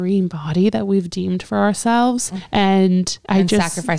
dream body that we've deemed for ourselves. Mm. And, I just sacrificing